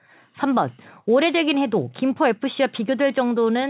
3번, 오래되긴 해도 김포 FC와 비교될 정도는